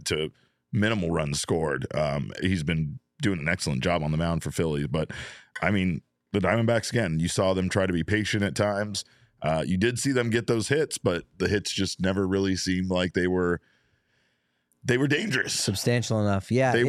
to minimal runs scored. Um, he's been doing an excellent job on the mound for Philly, but I mean, the Diamondbacks again, you saw them try to be patient at times. Uh, you did see them get those hits, but the hits just never really seemed like they were they were dangerous. Substantial enough. Yeah. They yeah.